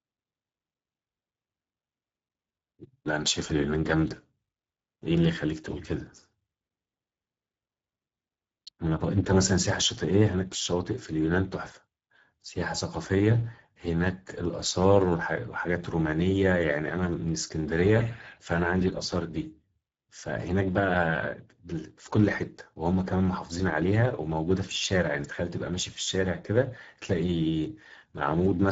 لا انا شايف اليونان جامدة ايه اللي يخليك تقول كده ما انا بقى انت مثلا سياحة شاطئية هناك الشواطئ في اليونان تحفة سياحة ثقافية هناك الآثار والح- وحاجات رومانية يعني أنا من اسكندرية فأنا عندي الآثار دي فهناك بقى بال- في كل حتة وهم كمان محافظين عليها وموجودة في الشارع يعني تخيل تبقى ماشي في الشارع كده تلاقي عمود